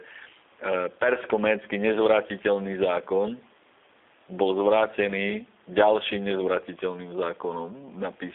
e, nezvratiteľný zákon, bol zvrátený ďalším nezvratiteľným zákonom